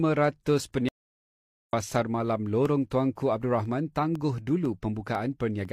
500 peniaga Pasar Malam Lorong Tuanku Abdul Rahman tangguh dulu pembukaan perniagaan